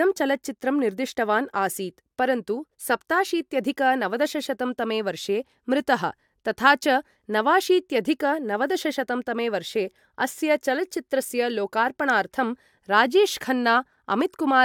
चलच्चित्रं निर्दिष्टवान् आसीत्, परन्तु सप्ताशीत्यधिक नवदशशतं तमे वर्षे मृतः तथा च नवाशीत्यधिक नवदशशतं तमे वर्षे अस्य चलच्चित्रस्य लोकार्पणार्थं राजेशखन्ना अमितकुमारस्य